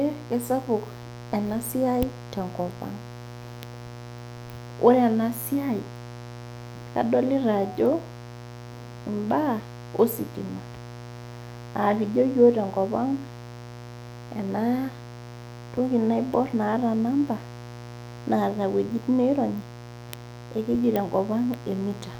kesapuk ena siai tenkop ang ore ena siai adolita ajo imbaa ositima akijo iyiok tenkop ang ena toki naiborr naata namba neeta iwuejitin naironyi ekeji tenkop ang emita